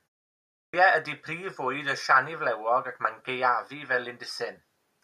Gweiriau ydy prif fwyd y siani flewog ac mae'n gaeafu fel lindysyn.